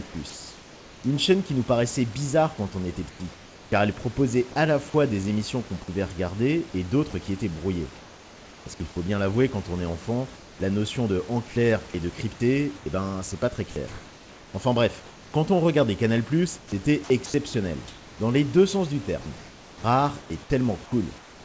Une chaîne qui nous paraissait bizarre quand on était petit, car elle proposait à la fois des émissions qu'on pouvait regarder et d'autres qui étaient brouillées. Parce qu'il faut bien l'avouer, quand on est enfant, la notion de en clair et de crypté, eh ben, c'est pas très clair. Enfin bref, quand on regardait Canal+, c'était exceptionnel. Dans les deux sens du terme rare et tellement cool.